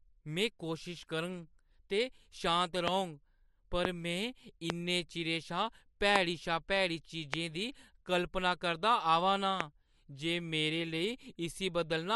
में कोशश करङ ते शांत रौह्‌‌ङ पर में इन्ने चिरे शा भैड़ी शा भैड़ी चीजें दी कल्पना करदा आवा ना आं जे मेरे लेई इस्सी बदलना